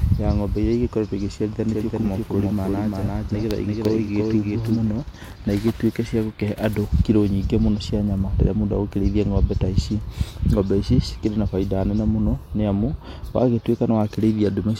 ya ng'ombe iria igĩkoretũo iciarithanĩtio kuma mabũrũri ma nanja, nĩgetha igĩkorũo igĩgĩtunguha mũno, na igĩtuĩke cia gũkĩhe andũ kiro nyingĩ mũno cia nyama. Rĩrĩa mũndũ egũkĩrĩithia ng'ombe ta ici. Ng'ombe ici, cikĩrĩ na bainda nene mũno, nĩamu, wagĩtuĩka nĩwagĩkĩrĩithia ndume